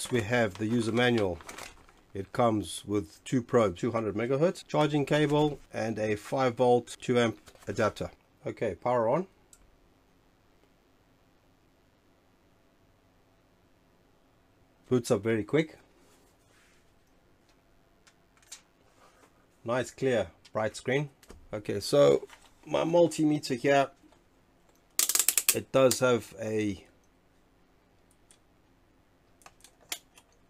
we have the user manual. It comes with two probes, 200 megahertz, charging cable and a 5 volt 2 amp adapter. Okay, power on. Boots up very quick. nice clear bright screen okay so my multimeter here it does have a